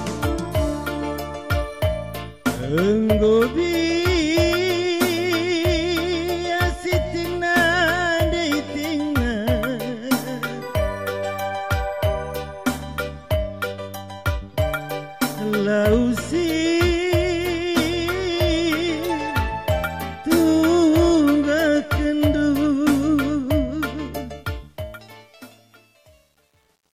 응급이 lausin tunggak kendu